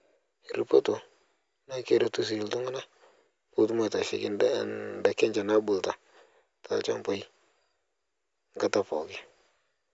ripoto naa keretu sii ltung'ana pootum aitasheki ndaa ndaaki enche nabuluta te lchambai, nkata pooki.